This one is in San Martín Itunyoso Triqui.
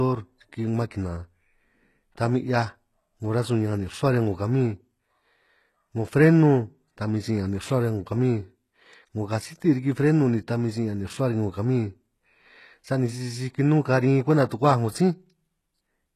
riki maquina ta min 'hiaj 'ngo rasun ña'an ni rruhua, riñan 'ngo kamin 'ngo freno ta mi si ña'an nin' rruhua riñan 'ngo kamin, 'ngo kasiti riki freno ni ta min si ña'an nin' rruhua riki 'ngo kamin, sani sisi si kinun karin kwenta tukuaj 'ngo sí